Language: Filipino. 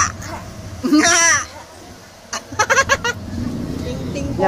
Nga! Ting-ting ko.